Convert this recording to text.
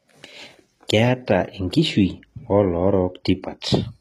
Keeta enkishui olorook tipat